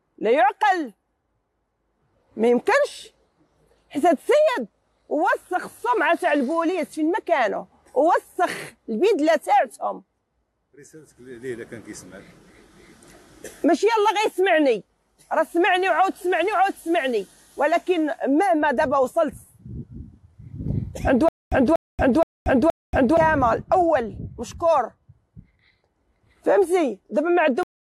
لا يعقل ما يمكنش حيت هاد السيد وسخ السمعه تاع البوليس فين ما وسخ البدله تاعتهم رسالتك ليه الا كان كيسمعك ماشي الله غيسمعني راه سمعني وعاود سمعني وعاود سمعني ولكن مهما دابا وصلت عند المحكمه الاول مشكور فهمتي دابا ما عندو